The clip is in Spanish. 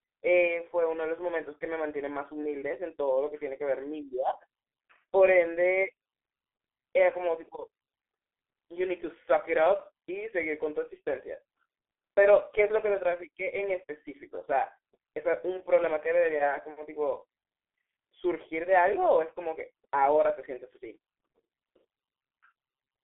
Eh, fue uno de los momentos que me mantiene más humildes en todo lo que tiene que ver mi vida. Por ende, era como tipo, you need to suck it up y seguir con tu existencia. Pero, ¿qué es lo que te trae así? ¿Qué en específico? O sea, ¿es un problema que debería como tipo surgir de algo o es como que ahora te sientes así?